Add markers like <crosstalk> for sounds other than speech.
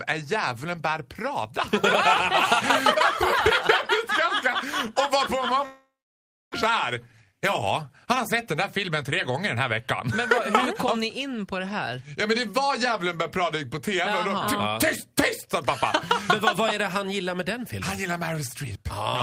är Djävulen bär Prada. <laughs> Och var så här. Ja, han har sett den där filmen tre gånger den här veckan. Men vad, hur kom ni in på det här? Ja men det var Djävulen bär Prada gick på TV och då... Typ, tyst! Gustaf pappa. Men vad, vad är det han gillar med den filmen? Han gillar Meryl Streep. Ah.